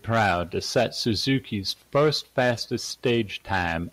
proud to set Suzuki's first fastest stage time